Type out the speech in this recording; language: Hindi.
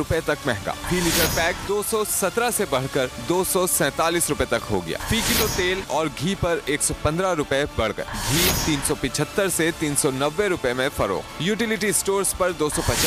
रूपए तक महंगा फी लीटर पैक दो सौ सत्रह ऐसी बढ़कर दो सौ सैतालीस रूपए तक हो गया फी किलो तेल और घी आरोप एक सौ पंद्रह रूपए बढ़ गए घी तीन सौ पिछहत्तर ऐसी तीन सौ नब्बे रूपए में फर्क करो यूटिलिटी स्टोर पर दो सौ